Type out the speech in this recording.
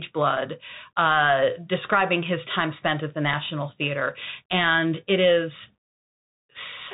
Blood, uh, describing his time spent at the National Theater. And it is